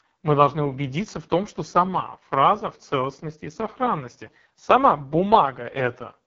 мы должны убедиться в том, что сама фраза в целостности и сохранности, сама бумага это